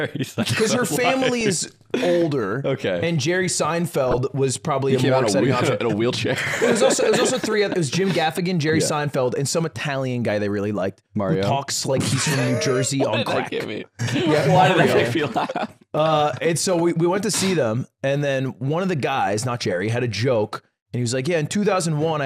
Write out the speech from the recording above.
Seinfeld? Because her family is older. okay. And Jerry Seinfeld was probably he a more exciting option. In a wheelchair. it, was also, it was also three. It was Jim Gaffigan, Jerry yeah. Seinfeld, and some Italian guy they really liked. Mario. talks like he's from New Jersey on crack. Yeah, Why Mario. did that make feel that? Uh, and so we, we went to see them, and then one of the guys, not Jerry, had a joke and he was like, Yeah, in 2001, I